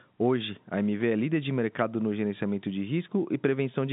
Hoje, a MV é líder de mercado no gerenciamento de risco e prevenção de